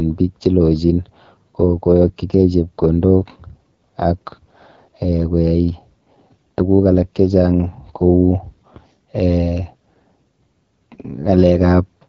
biik chelochin koyokchigei chepkondok ak um koyai tuguk alak chechang kou um ng'alekap